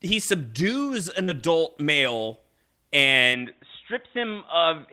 he subdues an adult male and strips him of